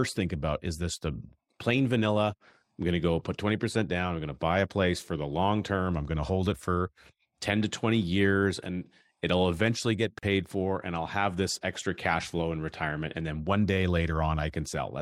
think about is this the plain vanilla i'm going to go put 20% down i'm going to buy a place for the long term i'm going to hold it for 10 to 20 years and It'll eventually get paid for, and I'll have this extra cash flow in retirement. And then one day later on, I can sell. That,